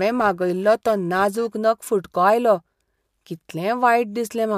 मागयल्लो तो नाजूक नग फुटको आयलो. कितलें वायट दिसलें